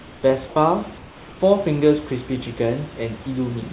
Vespa Four Fingers Crispy Chicken and Indomie